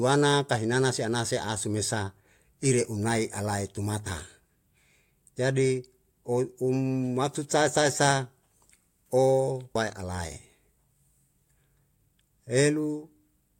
kahinana se anase a su mesa i re unai alae tumata. jadi oe ummaksud sae sae sa o wae alae, helu